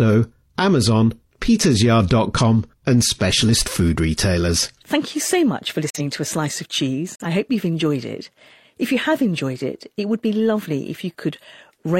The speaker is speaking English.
Amazon, petersyard.com, and specialist food retailers. Thank you so much for listening to A Slice of Cheese. I hope you've enjoyed it. If you have enjoyed it, it would be lovely if you could